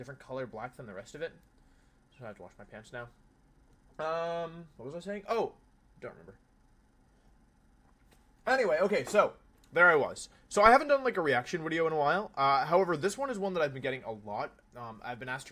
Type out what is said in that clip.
different color black than the rest of it. So I have to wash my pants now. Um, what was I saying? Oh, don't remember. Anyway, okay, so there I was. So I haven't done like a reaction video in a while. Uh, however, this one is one that I've been getting a lot. Um, I've been asked to